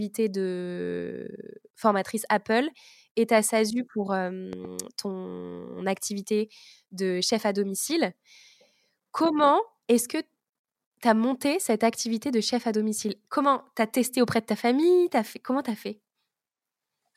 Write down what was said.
de formatrice Apple et à SASU pour ton activité de chef à domicile. Comment est-ce que tu as monté cette activité de chef à domicile Comment tu as testé auprès de ta famille as fait, Comment tu as fait